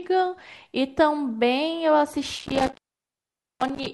Negan e também eu assisti e